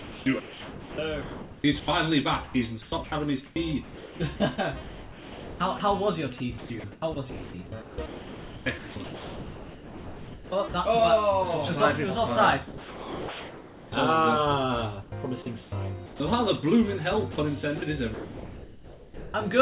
Stuart. Hello. He's finally back. He's stopped having his tea. How, how was your tea, Stew? How was your tea? Very good, thanks. Excellent. Oh, that's Oh! about, it was it was offside. all Ah, promising sign. So how the blooming hell, pun intended, is everybody? I'm